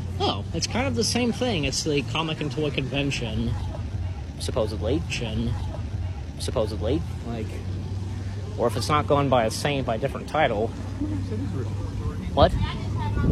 Oh, it's kind of the same thing. It's the Comic and Toy Convention supposedly. Like, or if it's not going by a saint by a different title. What?